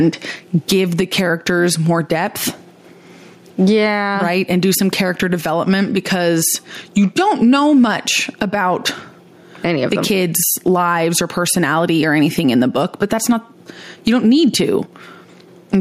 give the characters more depth. Yeah. Right? And do some character development because you don't know much about any of the them. kids' lives or personality or anything in the book, but that's not you don't need to. And